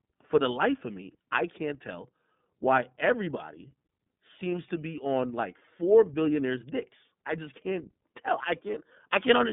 for the life of me, I can't tell why everybody seems to be on like four billionaires' dicks. I just can't tell. I can't I can't